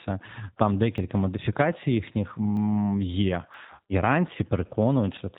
це. Там декілька модифікацій їхніх є. Іранці переконують, що